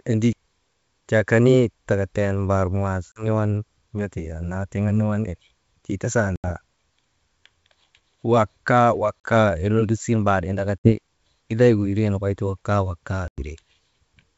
endi jaa kanii tika ten, mbaar kuŋaal su niwan n̰otee annaa tiŋ an niwan endi tii tasandaa, wak kaa, wak kaa irii lutisii mbaar Indika iday gu wirii nukoy ti wak kaa wak kaa, wireere,